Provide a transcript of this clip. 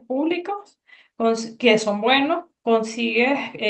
públicos cons- que son buenos, consigues